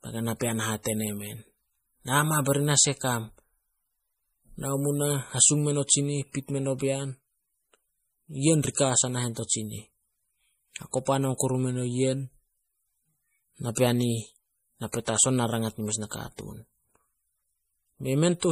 Ba gana pean hate nemen, "Na ma bari na sek am. Nao munah, hasung men o tsinih, pit men o bean, yen ri ka as ai nahen to tsinih. Hakop hanon kuru nomen o yen. Napean i ih na petas on be na rangat nin mes nakatuun. "Be men tou